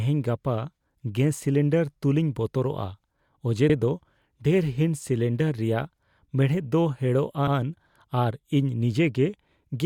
ᱛᱮᱦᱮᱧ ᱜᱟᱯᱟ gas cylinder ᱛᱩᱞᱤᱧ ᱵᱚᱛᱚᱨᱚᱜᱼᱟ ᱚᱡᱮ ᱫᱚ ᱰᱷᱮᱨ ᱦᱤᱸᱥ ᱥᱤᱞᱤᱱᱰᱟᱨ ᱨᱮᱭᱟᱜ ᱢᱮᱬᱦᱮᱫ ᱫᱚ ᱦᱮᱲᱚᱜᱼᱟᱱ ᱟᱨ ᱤᱧ ᱱᱤᱡᱮᱜᱮ